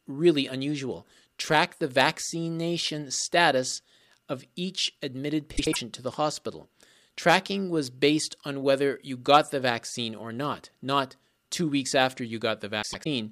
really unusual track the vaccination status of each admitted patient to the hospital. Tracking was based on whether you got the vaccine or not, not two weeks after you got the vaccine,